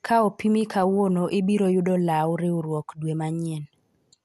ka opimi kawuono ibiro yudo lawu riwruok dwe manyien